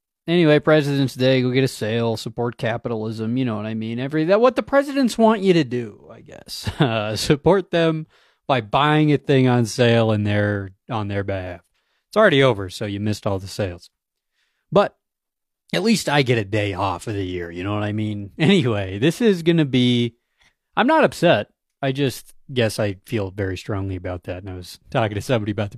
anyway, President's Day, go get a sale, support capitalism. You know what I mean? Every that what the presidents want you to do, I guess. Uh, support them by buying a thing on sale in their on their behalf. It's already over, so you missed all the sales. But at least I get a day off of the year. You know what I mean? Anyway, this is going to be, I'm not upset. I just guess I feel very strongly about that. And I was talking to somebody about the